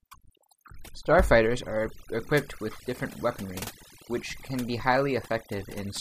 Starfighters are equipped with different weaponry which can be highly effective in